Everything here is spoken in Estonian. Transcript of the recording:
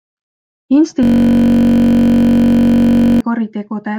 Instituut kommunismikuritegude